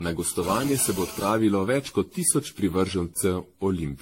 Na gostovanje se bo odpravilo več kot tisoč privržencev Olimpije.